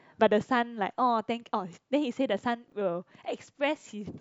but the son like orh thank orh then he say the son will express his